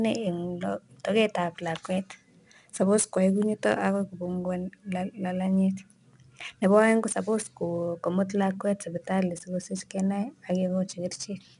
toketab lakwet suppose koyai kunito akoi kopunguan lalangiet, nebo aeng ko suppose komuut lakwet sipitali sikomuch kenai ake kochi kerichek.